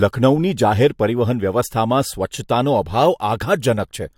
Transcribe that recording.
લખનૌની જાહેર પરિવહન વ્યવસ્થામાં સ્વચ્છતાનો અભાવ આઘાતજનક છે.